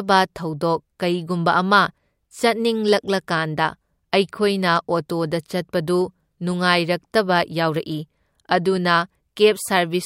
ꯊꯧꯗꯣꯛ ꯀꯩꯒꯨꯝꯕ ꯑꯃ ꯆꯠꯅꯤꯡꯂꯛꯂꯀꯥꯟꯗ ꯑꯩꯈꯣꯏꯅ ꯑꯣꯇꯣꯗ ꯆꯠꯄꯗꯨ ꯅꯨꯉꯥꯏꯔꯛꯇꯕ ꯌꯥꯎꯔꯛꯢ, ꯑꯗꯨꯅ ꯀꯦꯕ ꯁꯔꯕꯤꯁꯁꯨ